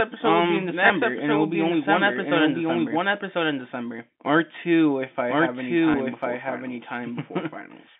Um, next episode will be in December, and it will be only one episode in December, or two if I have any time before finals. but